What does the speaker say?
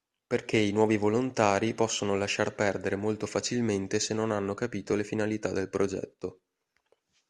Perché i nuovi volontari possono lasciar perdere molto facilmente se non hanno capito le finalità del progetto.